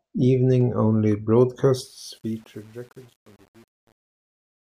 Evening-only broadcasts featured records from the disc jockey's own